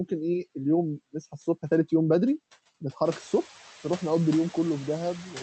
ممكن ايه اليوم نصحى الصبح تالت يوم بدري نتحرك الصبح نروح نقضي اليوم كله في دهب